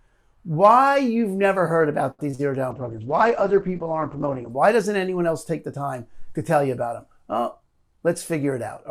why you've never heard about these zero down programs, why other people aren't promoting them, why doesn't anyone else take the time to tell you about them? Oh, let's figure it out. All